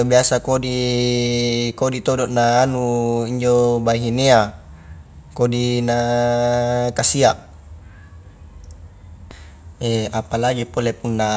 biasa kodi-kodi todo na anu injo bahinea kodi na kasia, apalagi pole punna